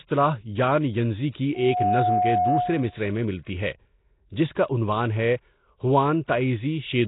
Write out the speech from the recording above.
اصطلاح Yan Yanzhi کی ایک نظم کے دوسرے مصرعے میں ملتی ہے جس کا عنوان ہے 'ہوان تائیزی